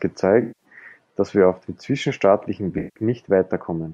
gezeigt, dass wir auf dem zwischenstaatlichen nicht weiterkommen.